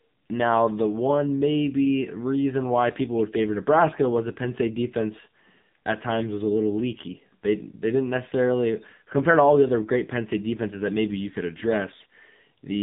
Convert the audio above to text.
Now, the one maybe reason why people would favor Nebraska was the Penn State defense at times was a little leaky. They they didn't necessarily compared to all the other great Penn State defenses that maybe you could address. The